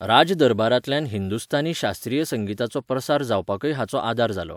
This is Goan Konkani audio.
राज दरबारांतल्यान हिंदुस्थानी शास्त्रीय संगीताचो प्रसार जावपाकय हाचो आदार जालो.